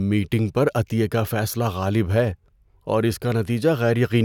meeting پر عطیے کا فیصلہ غالب ہے اور اس کا نتیجہ غیر یقینی